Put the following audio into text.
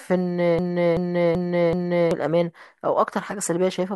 ان ان الامان او اكتر حاجه سلبيه شايفها في